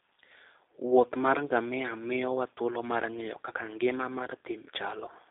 Wuoth mar ngamia miyowa thuolo mar ng'eyo kaka ngima mar thim chalo.